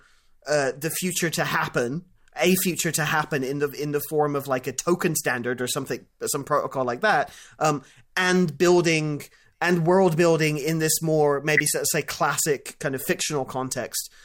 uh the future to happen a future to happen in the in the form of like a token standard or something some protocol like that um and building and world building in this more maybe let's say classic kind of fictional context